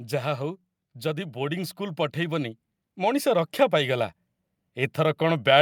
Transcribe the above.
ଯାହା ହଉ, ଯଦି ବୋର୍ଡ଼ିଂ ସ୍କୁଲ୍‌ ପଠେଇବନି, ମଣିଷ ରକ୍ଷା ପାଇଗଲା । ଏଥର କ'ଣ ବ୍ୟାଡ଼୍